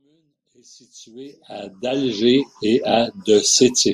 commune est située à d'Alger et à de Sétif.